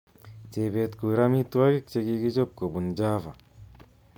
Chebet kurr amitwogik chekichob kobun Java